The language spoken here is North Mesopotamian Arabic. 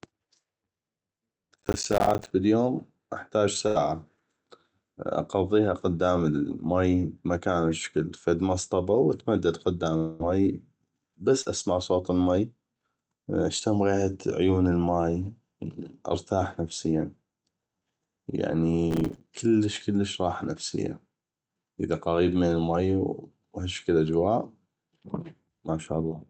ثلث ساعات باليوم احتاج ساعه اقضيها قدام المي بمكان هشكل مصطبه واتمدد قدام المي بس اسمع صوت المي اشتم غيحه عيون المي ارتاح نفسيا يعني كلش كلش راحه نفسيه اذا قغيب من المي وهشكل اجواء ما شاء الله